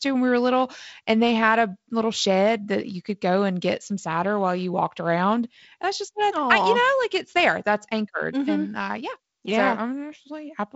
to when we were little. And they had a little shed that you could go and get some cider while you walked around. that's just what I, I, you know, like it's there. That's anchored. Mm-hmm. And uh, yeah. Yeah. So I'm actually apple